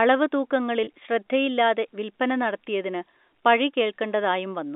അളവ് തൂക്കങ്ങളിൽ ശ്രദ്ധയില്ലാതെ വിൽപ്പന നടത്തിയതിന് പഴി കേൾക്കേണ്ടതായും വന്നു